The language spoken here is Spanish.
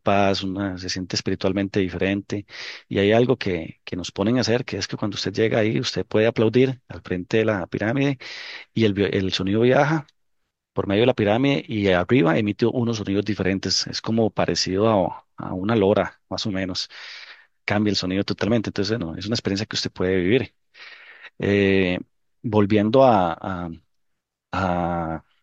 paz, una, se siente espiritualmente diferente y hay algo que, que nos ponen a hacer, que es que cuando usted llega ahí usted puede aplaudir al frente de la pirámide y el, vi- el sonido viaja por medio de la pirámide y arriba emite unos sonidos diferentes. Es como parecido a, a una lora, más o menos. Cambia el sonido totalmente. Entonces, no, es una experiencia que usted puede vivir. Eh, volviendo a, a,